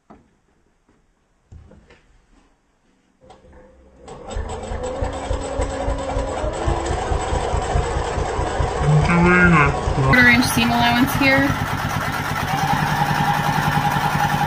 I'm doing a quarter inch seam allowance here.